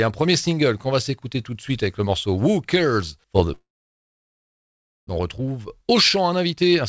un premier single qu'on va s'écouter tout de suite avec le morceau Who Cares for the on retrouve au chant un invité, un